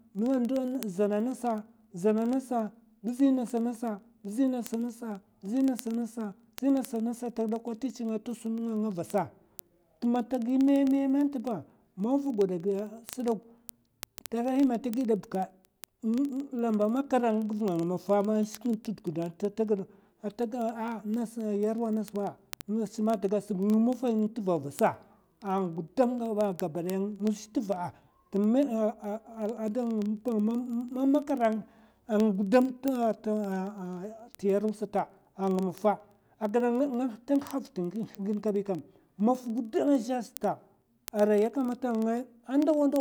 zana a nga sa vizi ngasa a ngasa ta gime ataba ma vogwaɓa se dok, zana ngasa vezi ngasa. ata sun nga a nga avasa. ko man ta gime me me ante ba atagaɓ dalahi nga lamba makar aguva nga anga maffa ashke naga te dukud, taka ha angasa ma agiya arasa ma atagada seba, nga maffay nga zhe teva avasa. araman te yerwa sata, ta nguha avut nga ngih kabi sa te alada nga mamakar anga te yerwa sata, aray yakamata nga